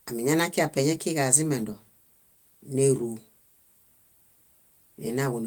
amiñana kiġapeñe kíġi azimendo, néruu, ninaġo